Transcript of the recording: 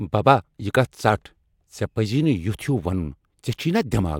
ببا، یہ کتھ ژٹھ ژےٚ پزی نہٕ یُتھ ہِیو ونُن ژےٚ چُھیہٕ نا دماغ